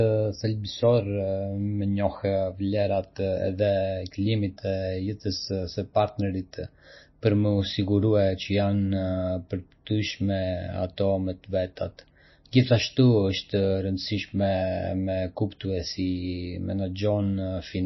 thelbësore me njohë vlerat edhe qëllimet e jetës së partnerit për me u sigurue që janë të përputhshme me ato të vetat. Gjithashtu, është e rëndësishme me kuptue si i menaxhon